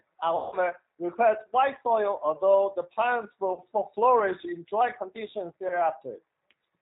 however, requires wet soil although the plants will flourish in dry conditions thereafter.